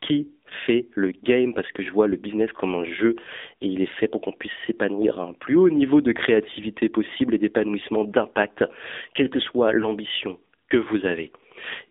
qui fait le game parce que je vois le business comme un jeu et il est fait pour qu'on puisse s'épanouir à un plus haut niveau de créativité possible et d'épanouissement d'impact, quelle que soit l'ambition que vous avez.